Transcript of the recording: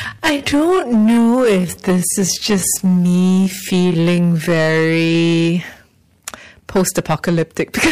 i don't know if this is just me feeling very post apocalyptic because